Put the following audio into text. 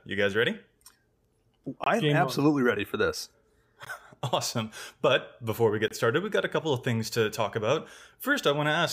You guys ready? I'm Game absolutely on. ready for this. Awesome. But before we get started, we've got a couple of things to talk about. First, I want to ask